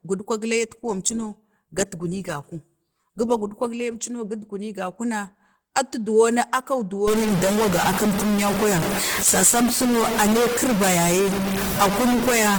gudkak layan kuwan cuno, gadguni gaku-gəben gudkwak layam cuho atu duwoni akau dowoni əmdan gaha akang akampun hwaya sasam suno anne yii kerba yaye a kunu kwaya